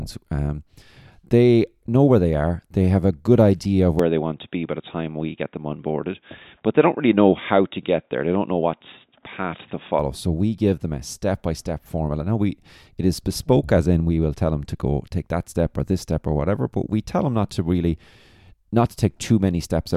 um, they know where they are. They have a good idea of where they want to be by the time we get them onboarded, but they don't really know how to get there. They don't know what path to follow. So we give them a step by step formula. Now we it is bespoke, as in we will tell them to go take that step or this step or whatever, but we tell them not to really not to take too many steps